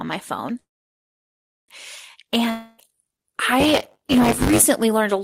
on my phone. And I, you know, I've recently learned a